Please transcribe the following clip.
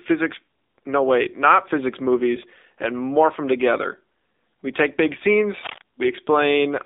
physics, no, wait, not physics movies, and morph them together. We take big scenes, we explain